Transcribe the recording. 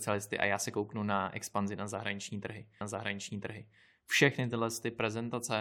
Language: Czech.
specialisty a já se kouknu na expanzi na zahraniční trhy všechny tyhle ty prezentace,